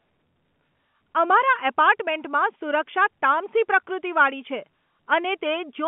અમારા એપાર્ટમેન્ટમાં સુરક્ષા તામસી પ્રકૃતિવાળી છે અને તે